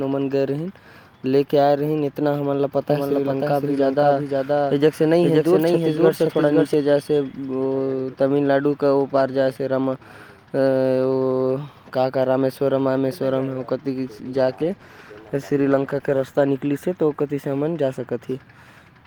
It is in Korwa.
लेहे श्रीलंका गए रहिन।